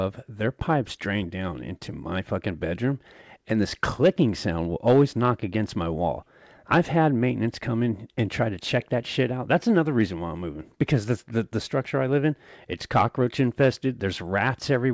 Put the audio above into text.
above, their pipes drain down into my fucking bedroom, and this clicking sound will always knock against my wall. I've had maintenance come in and try to check that shit out. That's another reason why I'm moving because the the, the structure I live in, it's cockroach infested. There's rats everywhere,